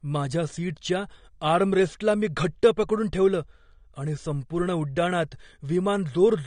माझ्या सीटच्या आर्मरेस्टला मी घट्ट पकडून ठेवलं आणि संपूर्ण उड्डाणात विमान जोरजोराने